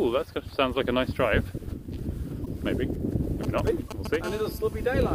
that sounds like a nice drive. Maybe. Maybe not. Maybe. We'll see. And it'll still be daylight.